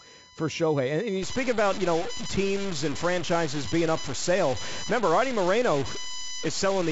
for Shohei. And, and you speak about you know teams and franchises being up for sale. Remember, Artie Moreno is selling the